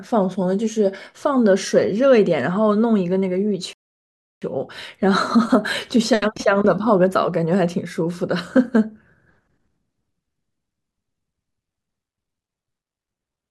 放松的，就是放的水热一点，然后弄一个那个浴球，然后 就香香的泡个澡，感觉还挺舒服的。